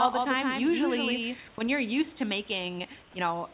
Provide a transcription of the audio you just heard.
all the time. Usually, when you're used to making, you know,